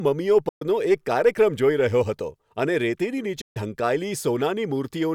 મમીઓ પરનો એક કાર્યક્રમ જોઈ રહ્યો હતો અને રેતીની નીચે ઢંકાયેલી સોનાની મૂર્તિઓની